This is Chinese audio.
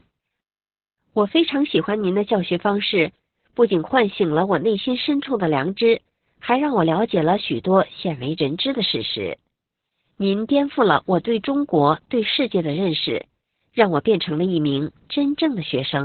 我非常喜欢您的教学方式，不仅唤醒了我内心深处的良知，还让我了解了许多鲜为人知的事实。您颠覆了我对中国、对世界的认识，让我变成了一名真正的学生。